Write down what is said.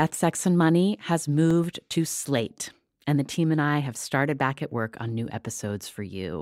Death, Sex, and Money has moved to Slate, and the team and I have started back at work on new episodes for you.